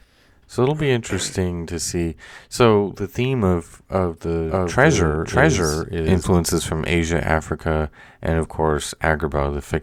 So it'll be interesting to see. So the theme of, of the treasure is influences from Asia, Africa, and of course Agrabah, the